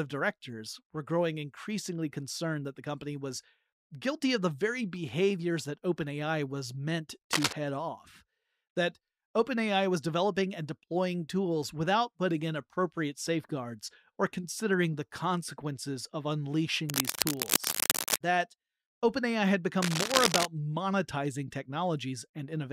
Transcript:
of directors were growing increasingly concerned that the company was guilty of the very behaviors that OpenAI was meant to head off. That OpenAI was developing and deploying tools without putting in appropriate safeguards or considering the consequences of unleashing these tools. That OpenAI had become more about monetizing technologies and